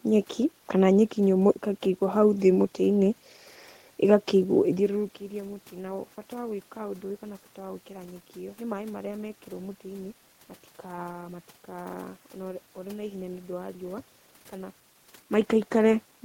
nyeki, kana nyeki nyũmũ ĩgakĩigwo hau thĩ mũtĩ-inĩ, ĩgakĩigwo ĩthiũrũrũkĩirie mũtĩ. Na bata wa gwĩka ũndũ ũyũ kana bata wa gwĩkĩra nyeki ĩyo nĩ maĩ marĩa mekĩrwo mũtĩ-inĩ matikanore nĩ riũa kana maikaikare